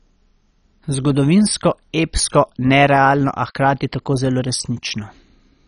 Zgodovinsko, epsko, nerealno, a hkrati tako zelo resnično.